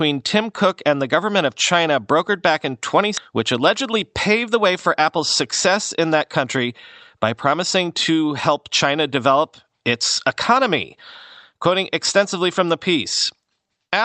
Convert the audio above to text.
Tim Cook and the government of China, brokered back in 2016, which allegedly paved the way for Apple's success in that country by promising to help China develop its economy. Quoting extensively from the piece